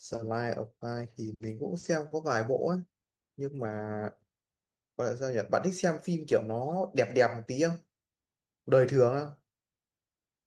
slice of life thì mình cũng xem có vài bộ á nhưng mà gọi là sao nhỉ bạn thích xem phim kiểu nó đẹp đẹp một tí không đời thường á,